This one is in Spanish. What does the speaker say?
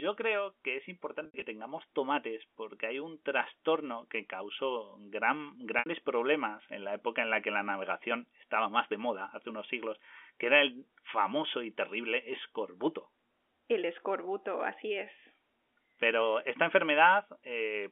creo que es importante que tengamos tomates porque hay un trastorno que causó grandes problemas en la época en la que la navegación estaba más de moda, hace unos siglos, que era el famoso y terrible escorbuto. El escorbuto, así es. Pero esta enfermedad, eh,